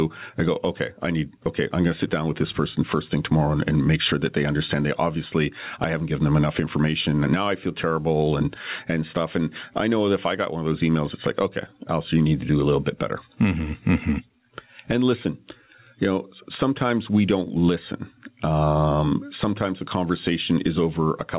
I go, okay, I need, okay, I'm going to sit down with this person first thing tomorrow and, and, make sure that they understand. They obviously, I haven't given them enough information, and now I feel terrible and and stuff. And I know that if I got one of those emails, it's like, okay, also you need to do a little bit better. Mm-hmm, mm-hmm. And listen, you know, sometimes we don't listen. Um, sometimes the conversation is over a couple